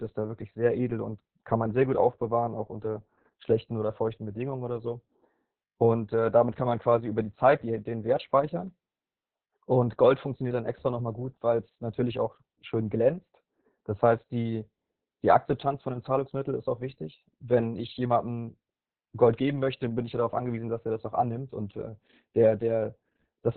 ist da wirklich sehr edel und kann man sehr gut aufbewahren, auch unter schlechten oder feuchten Bedingungen oder so. Und äh, damit kann man quasi über die Zeit die, den Wert speichern. Und Gold funktioniert dann extra nochmal gut, weil es natürlich auch schön glänzt. Das heißt, die, die Akzeptanz von einem Zahlungsmittel ist auch wichtig. Wenn ich jemandem Gold geben möchte, bin ich ja darauf angewiesen, dass er das auch annimmt. Und äh, der, der, das